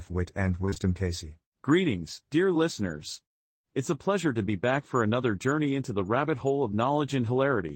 wit and wisdom Casey. Greetings, dear listeners. It's a pleasure to be back for another journey into the rabbit hole of knowledge and hilarity.